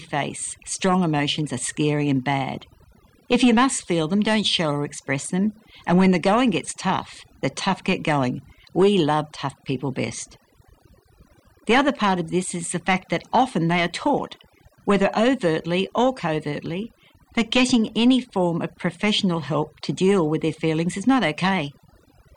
face. Strong emotions are scary and bad. If you must feel them, don't show or express them. And when the going gets tough, the tough get going. We love tough people best. The other part of this is the fact that often they are taught, whether overtly or covertly, that getting any form of professional help to deal with their feelings is not okay.